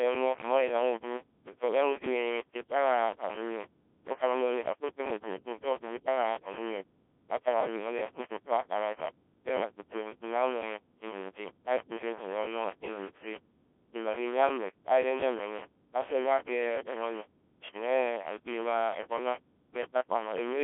irem wor, mmeh onor idangi ifu akana meh onor uwen, je onor widagi iku ifu akana meh gba, imang meh kpor-kpork una udyme ije, ari gume ka ouen onor nnuseh, ye mma gee iyameh aseh zen nna ke ouen onor ishineh abi-birima agwon ayo, ntak kpa meh